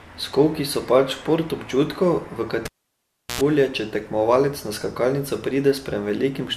Skoki so pač šport občutkov, v katerem najbolje, če tekmovalec na skakalnico pride s prevelikim